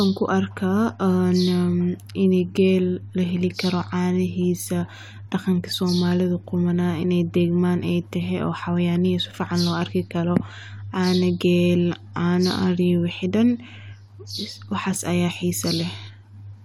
ku arkaa in geel laheli karo caanihiisa, daqanka somalida qumanaa inaay deegan tahay oo xabayanihi sifican loo arki Karo, cana geel caana ari wixi dan waxaas ayaa xiisa leh.